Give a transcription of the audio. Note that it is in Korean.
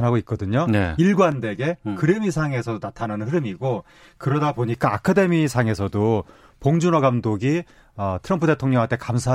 있거든요. 네. 일관되게 음. 그래미상에서 도 나타나는 흐름이고 그러다 보니까 아카데미상에서도 봉준호 감독이 어, 트럼프 대통령한테 감사할